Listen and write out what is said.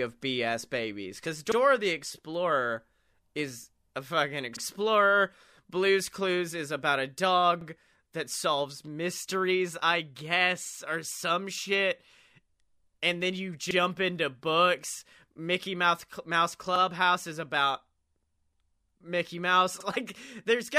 of BS Babies? Because Dora the Explorer is a fucking explorer Blues Clues is about a dog that solves mysteries, I guess, or some shit. And then you jump into books. Mickey Mouse Mouse Clubhouse is about Mickey Mouse. Like there's got